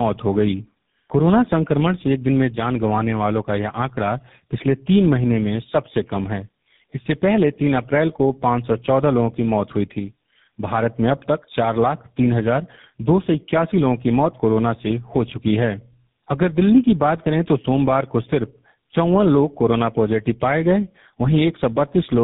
मौत हो गई कोरोना संक्रमण से एक दिन में जान गंवाने वालों का यह आंकड़ा पिछले तीन महीने में सबसे कम है इससे पहले तीन अप्रैल को 514 लोगों की मौत हुई थी भारत में अब तक चार लाख तीन हजार दो सौ इक्यासी लोगों की मौत कोरोना से हो चुकी है अगर दिल्ली की बात करें तो सोमवार को सिर्फ चौवन लोग कोरोना पॉजिटिव पाए गए वहीं एक सौ बत्तीस